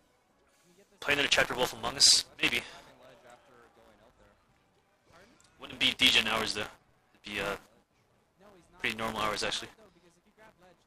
play another chapter of Wolf Among Us? Maybe. Wouldn't be DJ hours though. It'd be uh pretty normal hours actually.